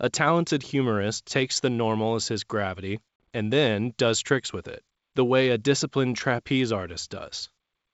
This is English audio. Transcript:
A talented humorist takes the normal as his gravity and then does tricks with it, the way a disciplined trapeze artist does.